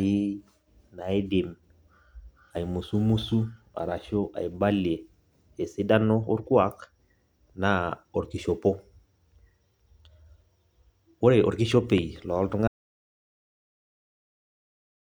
naidim aimusumusu arashu aibalie esidano orkuak, naa orkishopo. Ore orkishopei loltung'anak,